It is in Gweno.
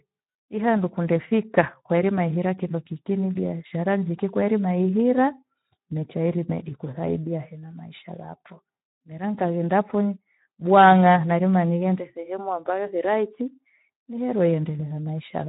iha andu kundefika. Kwa hirima ihira kindo kikimilie bishara nziki kweli na ihira nicha irime ikusaidie ena amaisha vapho. Mira nikhangenda pho bwang'a nairima nighende sehemu ambayo thiraichi nihere niendelea na maisha